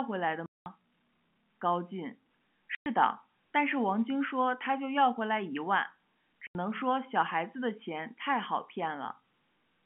回来的吗？高进，是的，但是王军说他就要回来一万，只能说小孩子的钱太好骗了。